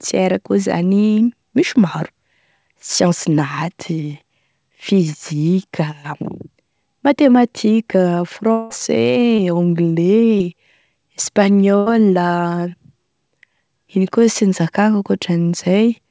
matière koa zany, misy maro: science naty, physique a, mathématiques, français, anglais, espagnol, ino koa e tsy nozakagna ankoatran'izay,